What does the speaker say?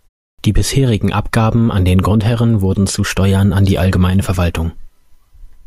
Die bisherigen Abgaben an den Grundherren wurden zu Steuern an die allgemeine Verwaltung.